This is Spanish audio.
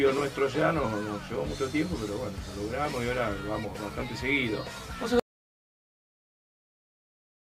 nuestro ya nos, llevó mucho tiempo, pero bueno, lo logramos y ahora vamos bastante seguido. ¿Vos sos